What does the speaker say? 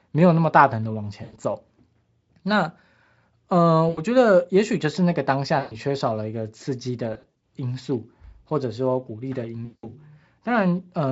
没有那么大胆的往前走，那，呃，觉得也许就是那个当下缺少了一个刺激的因素，或者说鼓励的因素。当然，呃，